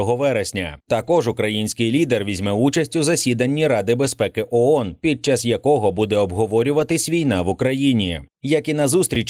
вересня. Також український лідер візьме участь у засіданні Ради безпеки ООН, під час якого буде обговорюватись війна в Україні. Як і на зустрічі